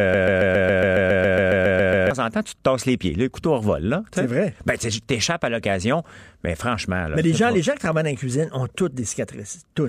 temps en temps, tu te tasses les pieds. le couteau revole, là. C'est vrai. Ben, tu t'échappes à l'occasion, mais franchement. Là, mais les gens, les gens qui travaillent dans la cuisine ont toutes des cicatrices. Toutes.